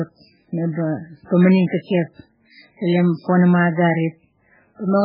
me pamnaing kekep tale man ponama agarit, pame